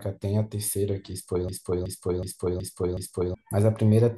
tem a terceira que foi mas a primeira